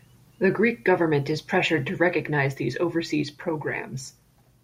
The Greek government is pressured to recognise these overseas programmes.